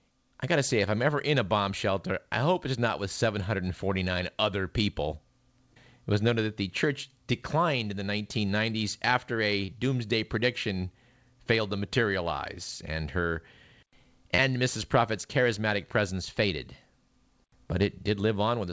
I gotta say, if I'm ever in a bomb shelter, I hope it's not with 749 other people. It was noted that the church declined in the 1990s after a doomsday prediction failed to materialize, and her and Mrs. Prophet's charismatic presence faded. But it did live on with a